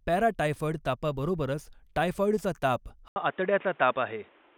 Paratyphoid तापाबरोबरच, टायफॉइडचा ताप हा आतड्याचा ताप आहे.